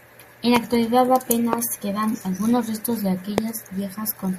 En la actualidad apenas quedan algunos restos de aquellas viejas